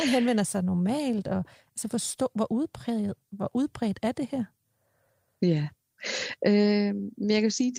henvender sig normalt? Og, altså, forstå, hvor, udbredt, hvor udbredt er det her? Ja. Øh, men jeg kan sige,